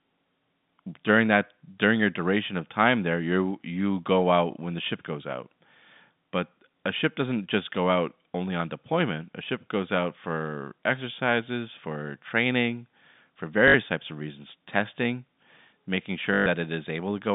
during that during your duration of time there, you you go out when the ship goes out. But a ship doesn't just go out only on deployment. A ship goes out for exercises, for training, for various types of reasons, testing, making sure that it is able to go